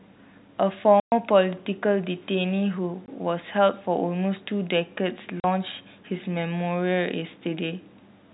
a former political detainee who was held for almost two decades launched his memoir yesterday